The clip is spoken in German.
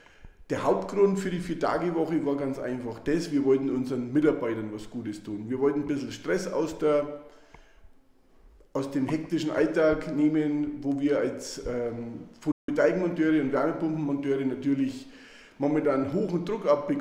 der Hauptgrund für die Vier-Tage-Woche war ganz einfach das, wir wollten unseren Mitarbeitern was Gutes tun. Wir wollten ein bisschen Stress aus der aus dem hektischen Alltag nehmen, wo wir als ähm, Photovoltaikmonteure und Wärmepumpenmonteure natürlich momentan hohen Druck